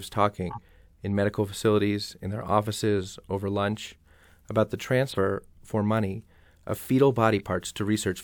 talking in medical facilities, in their offices, over lunch, about the transfer for money of fetal body parts to research